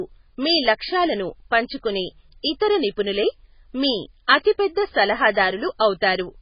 మీ లక్ష్యాలను పంచుకునే ఇతర నిపుణులే మీ అతి పెద్ద సలహాదారులు అవుతారు.